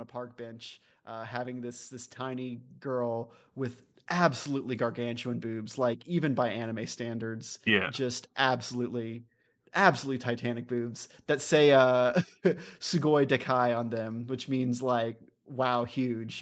a park bench, uh, having this this tiny girl with absolutely gargantuan boobs, like even by anime standards, yeah, just absolutely absolutely titanic boobs that say uh sugoi dekai on them which means like wow huge